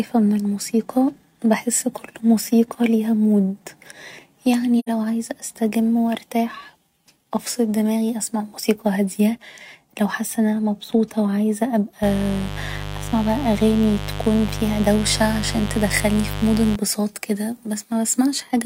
من الموسيقى بحس كل موسيقى ليها كود يعني لو عايزة استجم و ارتاح افصل دماغي اسمع موسيقى هادية لو حاسة ان أنا مبسوطة و عايزة أبقى اسمع بقا أغاني تكون فيها دوشة عشان تدخلني في مود انبساط كده بسم مبسمعش حاجة